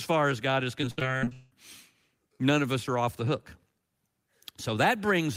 far as God is concerned, none of us are off the hook. So that brings